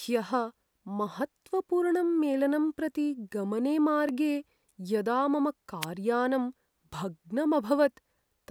ह्यः महत्त्वपूर्णं मेलनं प्रति गमने मार्गे यदा मम कार्यानम् भग्नम् अभवत्